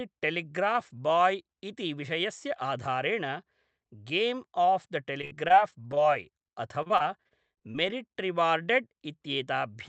telegraph boy इति विषयस्य आधारेण game of the telegraph boy, अथवा मेरिट्रिवार्डेड् इत्येताभ्यां